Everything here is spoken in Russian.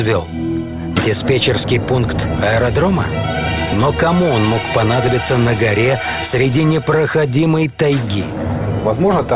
Диспетчерский пункт аэродрома? Но кому он мог понадобиться на горе среди непроходимой тайги? Возможно,